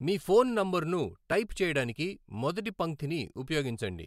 మీ phone నంబర్ను type చేయడానికి మొదటి పంక్తిని ఉపయోగించండి.